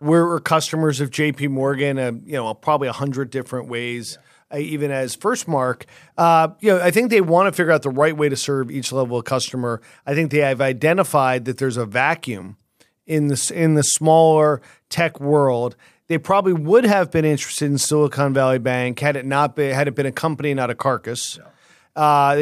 we're, customers of J.P. Morgan, uh, you know, probably a hundred different ways. Yeah uh, even as first mark uh, you know i think they want to figure out the right way to serve each level of customer i think they have identified that there's a vacuum in this in the smaller tech world they probably would have been interested in Silicon Valley Bank had it not been had it been a company, not a carcass. Yeah. Uh, they